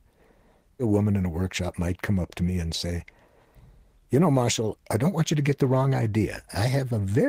A woman in a workshop might come up to me and say, You know, Marshall, I don't want you to get the wrong idea. I have a very